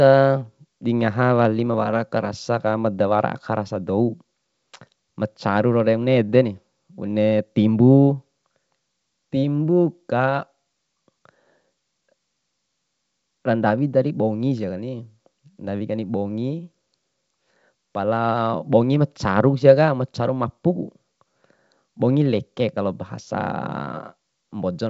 dingaha wali aka rasaka madawara aka rasa dou, macaru rau re ni, mone ede ni bune timbu, timbuka randawi dari bongi sikaani, ndawi kani bongi, pala bongi macarulku siaka macaru mapuku, bongi leke kalo bahasa mbojona,